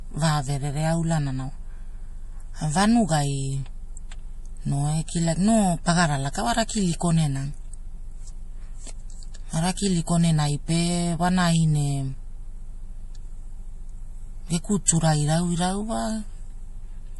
vavererea ulana na. Vanugai, noo ekila no pagara laka wa na kilikone nai. Rakili konenai pe wanai ne. Ge tuura irauirau wa,